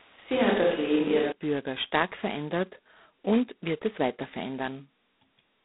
Sie hat das Leben ihrer Bürger stark verändert und wird es weiter verändern.